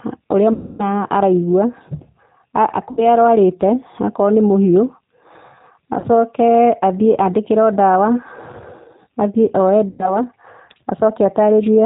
ũrĩa araĩgũa, kurĩa arwarĩte akoro nĩ mũhĩo acoke athĩe aandĩkĩro ndawa athĩe oe acoke atarĩrĩe